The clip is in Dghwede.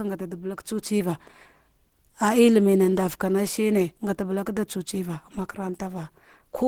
da bala ka tsutsana ah in umena ndvakaba, naghat da zal katsatsda maka rava ko